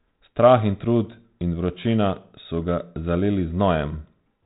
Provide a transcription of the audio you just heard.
Strah in trud in vročina so ga zalili z znojem.